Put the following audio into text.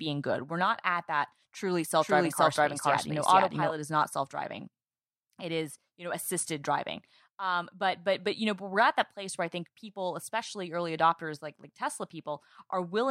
being good. We're not at that truly self-driving car space yet. You know, autopilot is not self-driving. It is, you know, assisted driving. Um, but but but you know, but we're at that place where I think people, especially early adopters like like Tesla people, are willing